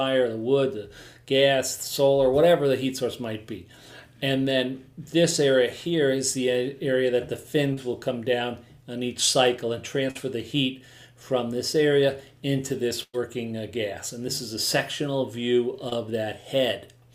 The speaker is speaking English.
fire, the wood, the gas, the solar, whatever the heat source might be. And then this area here is the area that the fins will come down on each cycle and transfer the heat from this area into this working uh, gas. And this is a sectional view of that head.